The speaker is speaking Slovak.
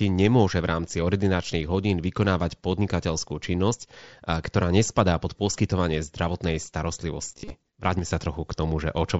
nemôže v rámci ordinačných hodín vykonávať podnikateľskú činnosť, ktorá nespadá pod poskytovanie zdravotnej starostlivosti. Vráťme sa trochu k tomu, že o čo